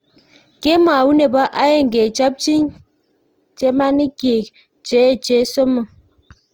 Kemout nebo aeng kechopchi chemanik kyik cheeechen somok